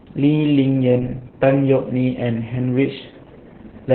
Lee Ling Yen Tan Yeok Nee and Heinrich